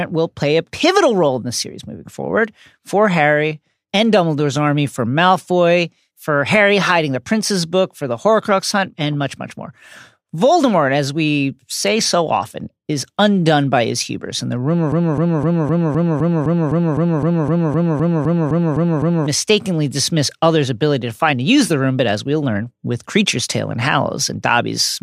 will play a pivotal role in the series moving forward for Harry and Dumbledore's army, for Malfoy, for Harry hiding the prince's book, for the Horcrux hunt, and much, much more. Voldemort, as we say so often, is undone by his hubris, and the Room mistakenly dismiss others' ability to find and use the room, but as we'll learn with Kreacher's Tale and Hallows and Dobby's